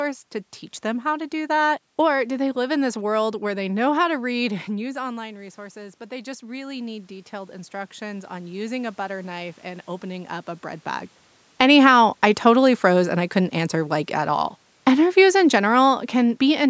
to teach them how to do that? Or do they live in this world where they know how to read and use online resources, but they just really need detailed instructions on using a butter knife and opening up a bread bag? Anyhow, I totally froze and I couldn't answer like at all. Interviews in general can be